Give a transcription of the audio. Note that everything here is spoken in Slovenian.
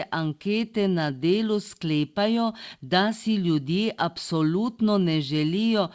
ankete na Delu sklepajo, da si ljudje absolutno ne želijo